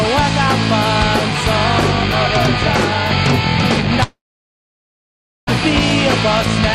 work out fine some other time to be a bust